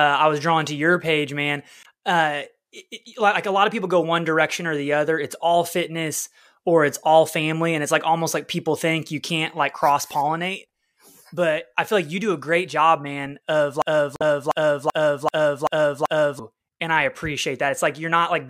I was drawn to your page, man, uh, it, it, like a lot of people go one direction or the other. It's all fitness or it's all family. And it's like almost like people think you can't like cross pollinate. But I feel like you do a great job, man, And I appreciate that. It's like you're not like